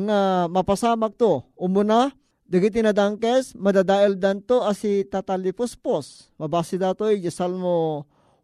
nga mapasamak to. Umuna, Dagiti nadangkes, madadael danto asi tatalipuspos. Mabasi dato ay Salmo